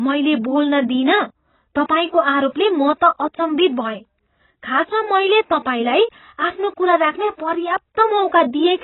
मैले बोल्न दिइनँ तपाईँको आरोपले म त अचम्भित भएँ। खासमा मैले तपाईँलाई आफ्नो कुरा राख्ने पर्याप्त मौका दिएकै